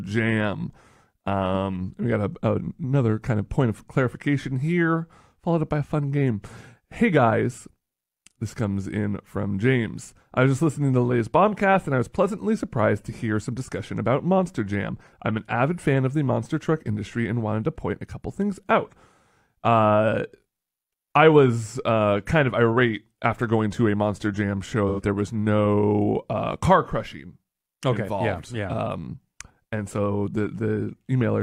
Jam. Um, we got a, a, another kind of point of clarification here, followed up by a fun game. Hey guys, this comes in from James. I was just listening to the latest Bombcast and I was pleasantly surprised to hear some discussion about Monster Jam. I'm an avid fan of the monster truck industry and wanted to point a couple things out. Uh, I was uh, kind of irate after going to a Monster Jam show there was no uh, car crushing okay, involved. Yeah, yeah. Um, and so the the emailer